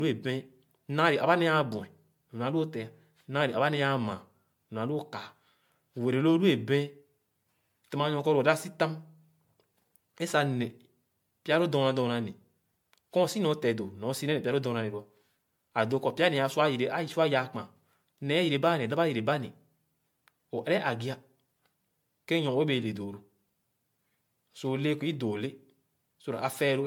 lu é bẽẽn. Nããle ãbã nẽẽ ãã bu-en nɔr àlh õ te, nããle ãbã nẽẽ ãã maa nɔr alu õ kà. Wereloo lu é bẽẽn tẽma nɔr kɔ õ õdao sitam sah ne pya lõõ dɔɔna dɔɔna ne, kẽe si ne õ tẽ dõ nẽ õ si nee nè oya loo dɔɔna ne dõ. Ãdõõ kɔ pya nẽẽ ã sua yere, ã sua yaa kpããn. Nẽẽ é yèreba ã ne dap ã yereba nè, õ ẽrè ãgea-ã. Kẽ nyor-ue bẽẽ le dõõlo. So lẽẽ kɔ i dõõ le so ateeloo